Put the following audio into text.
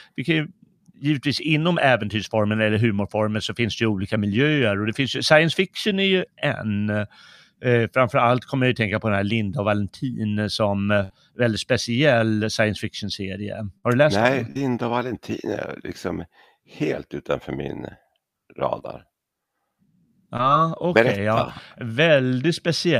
vi kan ju givetvis inom äventyrsformen eller humorformen så finns det ju olika miljöer och det finns ju, science fiction är ju en. Eh, framförallt kommer jag att tänka på den här Linda och Valentin som eh, väldigt speciell science fiction-serie. Har du läst Nej, den? Nej, Linda och Valentin är liksom helt utanför min radar. Ja, okej. Okay, ja. Väldigt speciell.